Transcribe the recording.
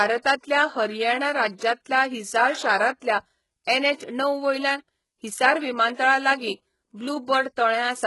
भारतांतल्या हरियाणा राज्यांतल्या हिसार शारांतल्या एनएच णव वयल्यान हिसार विमानतळा लागीं ब्लू बर्ड तळें आसा.